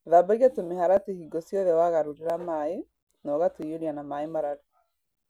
Thambagia tũmĩharatĩ hingo ciothe wagarũrĩra maaĩ, na ũgatũiyũria na maaĩ mararu.